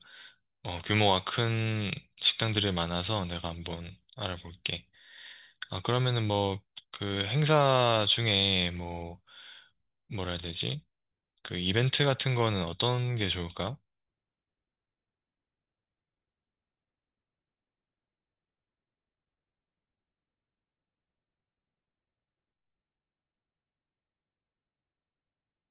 어, 규모가 큰 식당들이 많아서 내가 한번 알아볼게. 아, 그러면은 뭐, 그 행사 중에 뭐, 뭐라 해야 되지? 그 이벤트 같은 거는 어떤 게 좋을까?